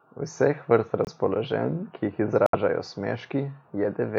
Vseh vrst razpoloženj, ki jih izražajo smeški, je